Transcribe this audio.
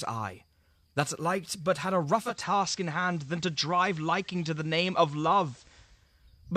eye, that liked but had a rougher task in hand than to drive liking to the name of love. But